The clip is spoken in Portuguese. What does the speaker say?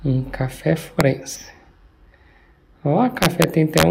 Um café forense. Ó, café tem até